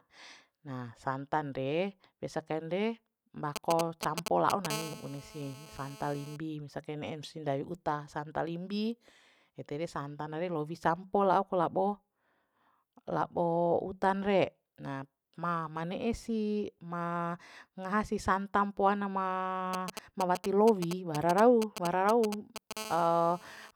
na santan re biasa kain re mbako campo la'o na ni bune si santa limbi misa kain ne'em si ndawi uta santa limbi ede re santa na re lowi campo la'o labo labo utan re na ma ma ne'e sih ma ngaha sih santa mpoa na ma mawati lowi wara rau wara rau